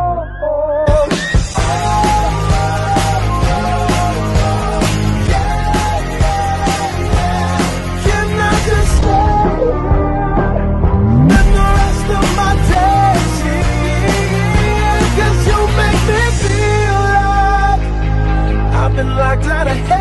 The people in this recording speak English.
been locked out of